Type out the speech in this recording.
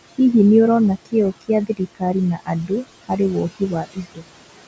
Hihi nĩũrona kĩyo gĩa thirikari na andũ harĩ wohi wa indo.